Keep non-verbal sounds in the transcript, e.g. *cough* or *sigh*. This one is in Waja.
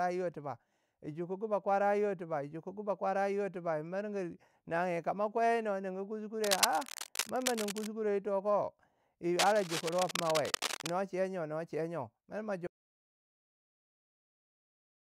yo tiba tiba yi jukugu ba kwara yo tiba yi jukugu ba kwara yo tiba yi jukugu ba kwara yo tiba yi jukugu bakwara yo tiba. yi miringi nangi kama kwai noi ningu kuskure a- a *unintelligible* wu ara jukuruwai fina we? na che nju noche nju, mer ma jukugu